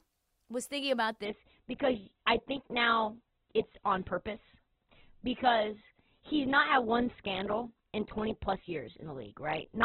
was thinking about this because I think now it's on purpose because he's not had one scandal in 20 plus years in the league, right?